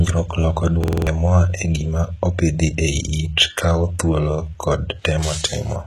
Puonjruok loko dwonde moa e gima opidhi ei it kawo thuolo kod temo timo.